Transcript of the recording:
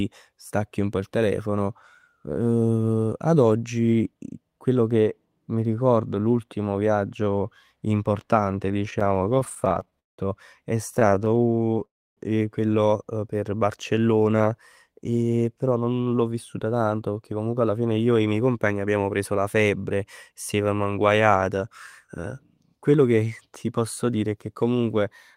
stacchi un pò il telefono. Ad oggi quello che mi ricordo, l'ultimo viaggio importante diciamo che ho fatto, è stato quello per Barcellona e però non l'ho vissuta tanto pecchè comunque alla fine io e i miei compagni abbiamo preso la febbre. Stevem nguaiat. Quello che ti posso dire è che comunque